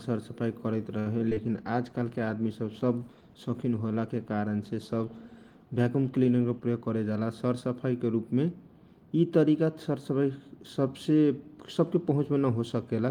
सर सफाई करहित रहे लेखिन आजकाल के आदमी सब सौखिन होयला के करण छे प्राय जैन भयाकुम किलनर सरसफाई के लागी प्रयोग कयल जाला यि साधन सबके घरमे न हो सकेला